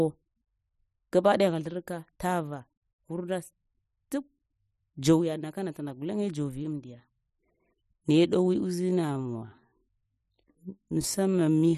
gaba ɗaya ghazirka, tava, wurna, stp dzo yaɗana kana tana guleŋə dzviyandiya naye ɗowee uzinamuwa musanman